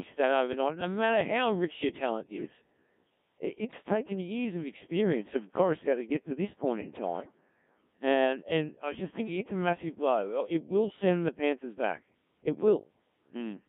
that overnight, no matter how rich your talent is. It, it's taken years of experience of Koroisau to get to this point in time, and and I just think it's a massive blow. It will send the Panthers back. It will. Mm.